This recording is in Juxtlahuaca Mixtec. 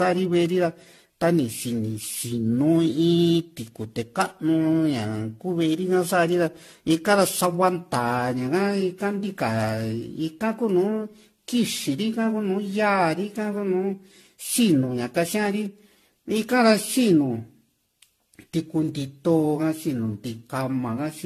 i´sari ve´e ri ra tani sini nisinu in tikute kanuu ña kuu ve´e ri a sa´ri ika ra savanta ñaa ka ika ntiika ika kuu nùù kixii ri ka kunu yaa ri ika kunu sinuña kasia´ri ika ra sinu ti ku nti´tó ka sinu nti´kama ha